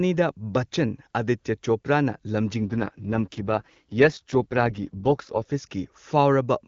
ꯑꯅꯤꯗ ꯕꯆꯆꯟ ꯑꯗꯤꯇ꯭ꯌ ꯆꯣꯄ꯭ꯔꯥꯅ ꯂꯝꯖꯤꯡꯗꯨꯅ ꯅꯝꯈꯤꯕ ꯌꯁ ꯆꯣꯄ꯭ꯔꯥꯒꯤ ꯕꯣꯛ꯭ꯁ ꯑꯣꯐꯤꯁꯀꯤ ꯐꯥꯎꯔꯕ